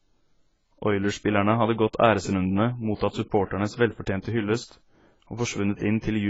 Oilers-spillerne hadde gått æresrundene, mottatt supporternes velfortjente hyllest og forsvunnet inn til